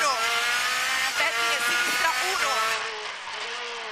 pettine sinistra 1